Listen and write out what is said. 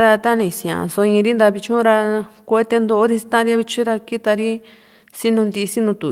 tani sía´só in´ri nta vityu ra kuete nto´o si ta´an ri vityu ra kitari sinunti siinutu